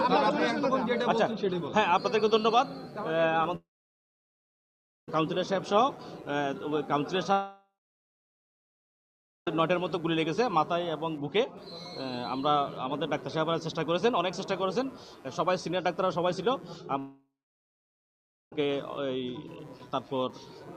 আপনি যেটা বলছেন সেটাই হ্যাঁ আপনাদেরকে ধন্যবাদ আমাদের কাউন্সিলর সাহেব সহ কাউন্সিলর নয়টার মতো গুলি লেগেছে মাথায় এবং বুকে আমরা আমাদের ডাক্তার সাহেবরা চেষ্টা করেছেন অনেক চেষ্টা করেছেন সবাই সিনিয়র ডাক্তাররা সবাই ছিল ওনাকে এই তারপর